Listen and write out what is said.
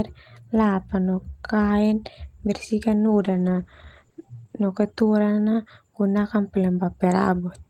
lap ah no kain, bersihkan nodan no kotoran ah, gunakan pelembab perabot.